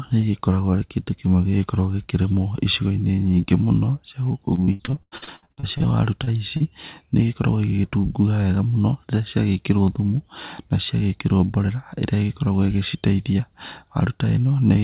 nĩgĩkoragwo arĩ kĩndũ kĩmwe gĩkoragwa gĩkĩrĩmwo icigoinĩ nyingĩ mũno cia gũkũ gwitũ, nacio waru ta ici nĩikoragwa igĩtunguha wega mũno, nacigĩkĩrwa thumu na cigagĩkĩrwa borera iria cĩgĩkoragwa cigigĩteithia, waru ta ĩno